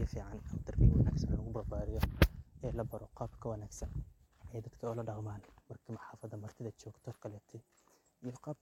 fican iyo tarbiya wanagsan lagubarbariyo ee labaro qabka wanagsan ay dadka oladaqman. Xafada marki ad lajogto oo kaleto qabka